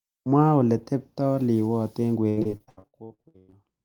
Mwaa ole tepteai liwoot eng' kwenetap kokwenyon